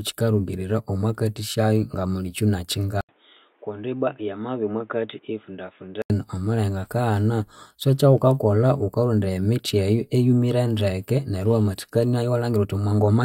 kyikalhukirira omwakathi syayu ngamuli kyuna kyingahi kundibwa yamabya omwakathi iyifundafundene omulenge akaghana. So ekyawukakolha wukarondaya emithi eyu eyumire ndeke neryu iwamathikaniayu iwalhangira wuthi omwangoma